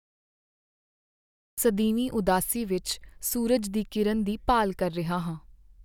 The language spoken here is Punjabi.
ਸਦੀਵੀ ਉਦਾਸੀ ਵਿੱਚ ਸੂਰਜ ਦੀ ਕਿਰਨ ਦੀ ਭਾਲ ਕਰ ਰਿਹਾ ਹਾਂ।